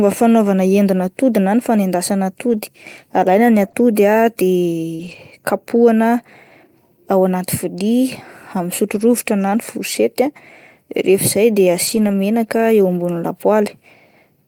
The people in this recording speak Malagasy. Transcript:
fanaovana endina atody na ny fanendasana atody, alaina ny atody ah de kapohina ao anaty vilia amin'ny sotro rovitra na ny fourchette ah, rehefa izay de asiana menaka eo ambony lapoaly